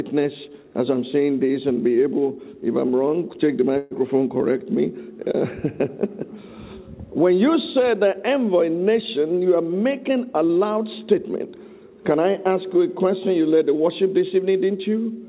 witness as I'm saying this and be able, if I'm wrong, take the microphone, correct me. when you say the envoy nation, you are making a loud statement. Can I ask you a question? You led the worship this evening, didn't you?